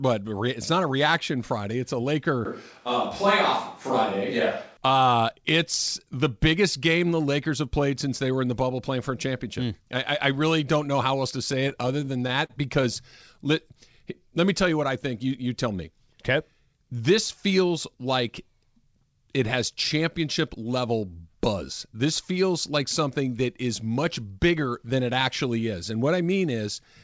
but re, it's not a reaction Friday. It's a Laker uh, playoff Friday. Yeah. Uh, it's the biggest game the Lakers have played since they were in the bubble playing for a championship. Mm. I, I, really don't know how else to say it other than that because let, let me tell you what I think. You, you tell me. Okay. This feels like it has championship level buzz. This feels like something that is much bigger than it actually is. And what I mean is,